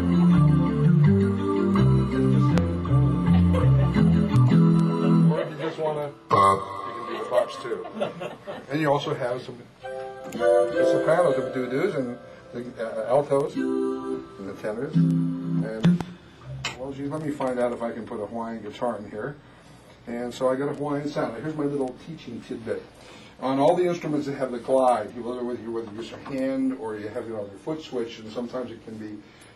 Or if you just want to, you can do the too. And you also have some the sopranos of doo doos and the uh, altos and the tenors and oh geez, let me find out if I can put a Hawaiian guitar in here. And so I got a Hawaiian sound. Here's my little teaching tidbit. On all the instruments that have the glide, whether, whether you use your hand or you have it on your foot switch, and sometimes it can be